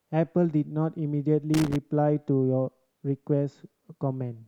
apple did not immediately reply to your request a comment